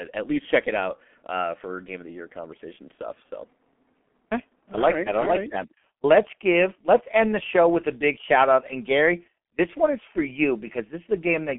to at least check it out for game of the year conversation stuff so okay. i like right, that i like right. that let's give let's end the show with a big shout out and gary this one is for you because this is a game that